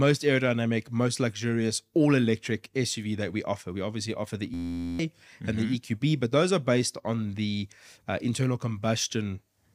most aerodynamic, most luxurious, all electric SUV that we offer. We obviously offer the and mm-hmm. the EQB, but those are based on the uh, internal combustion